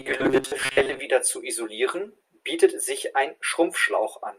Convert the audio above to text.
gelötete Stelle wieder zu isolieren, bietet sich ein Schrumpfschlauch an.